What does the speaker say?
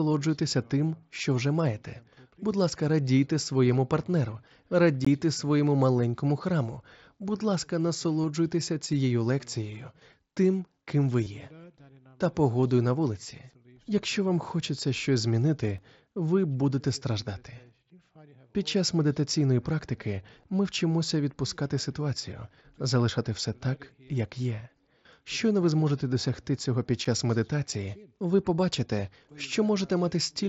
насолоджуйтеся тим, що вже маєте. Будь ласка, радійте своєму партнеру, радійте своєму маленькому храму будь ласка, насолоджуйтеся цією лекцією, тим, ким ви є, та погодою на вулиці. Якщо вам хочеться щось змінити, ви будете страждати. Під час медитаційної практики ми вчимося відпускати ситуацію, залишати все так, як є. Щойно ви зможете досягти цього під час медитації, ви побачите, що можете мати стільки